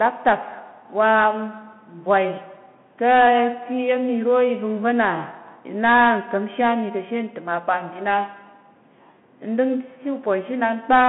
nɗaktak wa mbwai ka̱ ká̱ iya̱m iro ivəng va̱ na na nka̱mshi á mi ka̱ she ntəm apalbin á. N ɗenchi ûponzhi nan kpa